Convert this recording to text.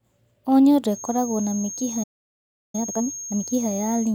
O nyondo ĩkoragũo na mĩkiha ya thakame na mĩkiha ya